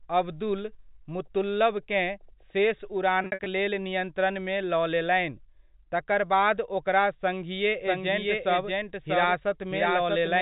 अब्दुलमुतल्लबकेँ शेष उड़ानक लेल नियंत्रणमे लऽ लेलनि, तकर बाद ओकरा सङ्घीय एजेन्ट सभ हिरासतमे लऽ लेलनि।